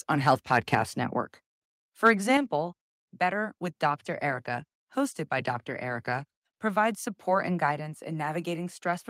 on Health Podcast Network. For example, Better with Dr. Erica, hosted by Dr. Erica, provides support and guidance in navigating stress